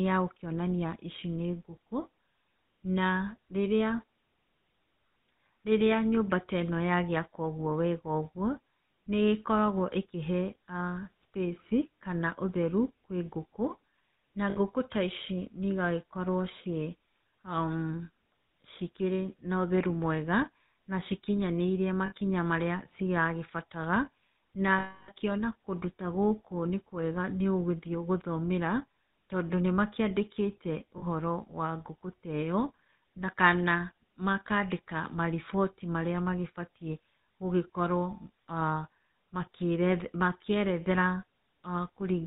ya gũkĩonania ici nĩ ngũkü na rĩrĩa rĩrĩa nyũmba ta ĩno ya gĩakwo wega ũguo, nĩ ĩgĩkoragwo ĩgĩkĩhe space kana ũtheru kwĩ ngũkũ, na ngũkũ ta ici igagĩkorwo cikĩrĩ na ũtheru mwega na cikinyanĩirie makinya marĩa ciragĩbatara, na ngakĩona kũndũ ta gũkũ nĩ kwega nĩũgũthiĩ gũthomera, tondũ nĩ makĩandĩkĩte ũhoro wa ngũkũ ta ĩo, na kana makandĩka mariboti marĩa magĩbatiĩ gũgĩkorwo makĩerethera kũringana